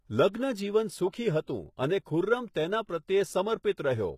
લગ્નજીવન સુખી હતું અને ખુર્રમ તેના પ્રત્યે સમર્પિત રહ્યો.